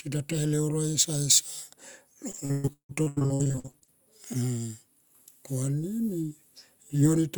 kem ta na e heutor mene di tita pu kem ta na e heutor mene di tita to e leuro esa esa lo putor lol yo ko anini yo ni ta